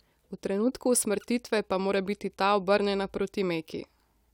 V trenutku usmrtitve pa mora biti ta obrnjena proti Meki.